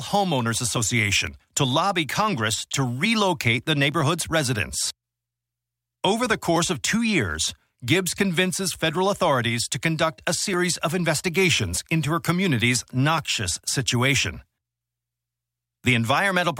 Homeowners Association to lobby Congress to relocate the neighborhood's residents. Over the course of two years, Gibbs convinces federal authorities to conduct a series of investigations into her community's noxious situation. The Environmental